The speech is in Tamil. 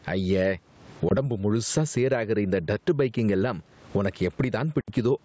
அய்ய, ஒடம்பு முழுசா சேராகுற இந்த டர்ட் பைக்கிங் எல்லாம் உனக்கு எப்படித்தான் பிடிக்குதோ?